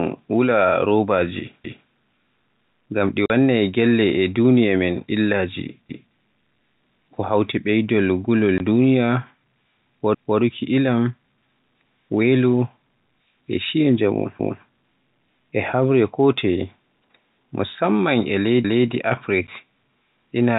wula robaji, ngam ɗi wannai gelle e duniyaa men illaji, ko hawti e ɓeydol gulol duniya, waruki ilam, weelo, e shiya jaamu e habre ko toye musamman e leydi Afrik, inaare